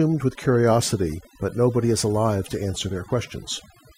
with curiosity, but nobody is alive to answer their questions.